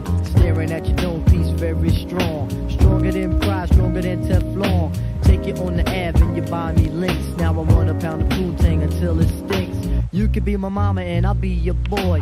Staring at your dome. piece, very strong. Stronger than pride, stronger than Teflon. Take it on the Ave and you buy me links. Now I want a pound of Poontang until it stinks. You could be my mama and I'll be your boy.